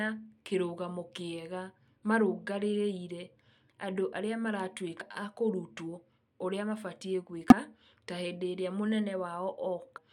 kĩrũgamo kĩega marũngarĩrĩire, andũ arĩa maratwĩka a kũrutwo ũrĩa mabatiĩ gwĩkaga ta hĩndĩ ĩrĩa mũnene wao oka,